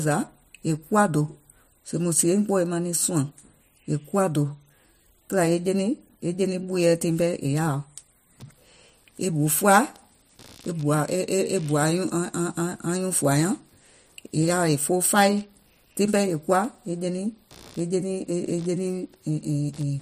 zà, è kuwa dò, sèè mùŋ sìeiŋ kpooì maŋ niŋ suàŋ, è kuwa dò, kìlà e je niŋ e je niŋ ɓuuyèɛ tiŋ pɛɛ è yaào. E bù fuaà, e bù aŋ aŋ aŋ anyuùŋ fùà nyaŋ è yaà è foo fai, tiŋ pɛɛ è kuwa e je niŋ e je niŋ e je niŋ, ɛ̀ŋ ɛ̀ŋ ɛ̀ŋ